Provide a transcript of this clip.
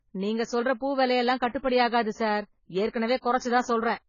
நீங்க சொல்ற பூ வெலை எல்லாம் கட்டுப்படியாகாது சார், ஏற்கனவே கொறச்சுத் தான் சொல்றேன்.